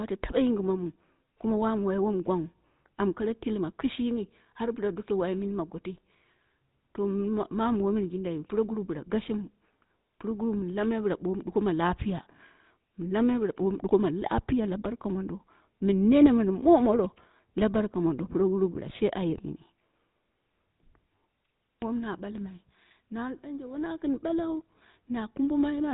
wato ta be yingi mamu. Kuma wamu wai wm gwangwu. Am koro tilina kishimi har bla doto wai mini ina gotoi. To manu wo min jin daiyu puroguru bla bomu duko ma lapiya la barka mondo. Min nene min momoro la barka mondo. Puroguru bla she ayemini. Wom na balmai nani banje wonagin ɓalau, na kumbu mamai